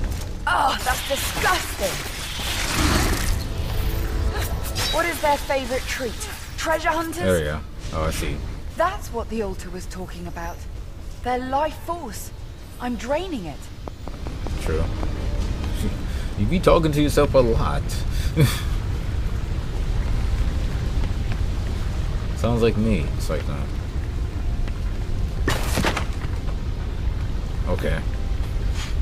Oh, that's disgusting. What is their favorite treat? Treasure hunters? There we go. Oh, I see. That's what the altar was talking about. Their life force. I'm draining it. True. You be talking to yourself a lot. Sounds like me. It's like that. Okay.